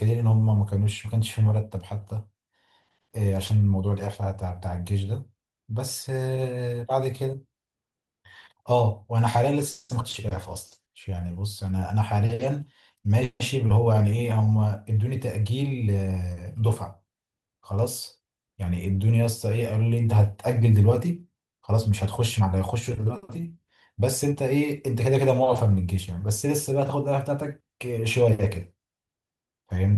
دي لأن هم ما كانوش ما كانش في مرتب حتى آه عشان موضوع الإعفاء بتاع بتاع الجيش ده بس آه، بعد كده اه وانا حاليا لسه ما خدتش اعفاء اصلا يعني بص انا انا حاليا ماشي باللي هو يعني ايه هم ادوني تاجيل آه، دفعه خلاص يعني ادوني يا اسطى ايه قالوا لي انت هتاجل دلوقتي خلاص مش هتخش مع اللي هيخشوا دلوقتي بس انت ايه انت كده كده موقف من الجيش يعني بس لسه بقى تاخد الاعفاء بتاعتك آه، شويه كده فاهمني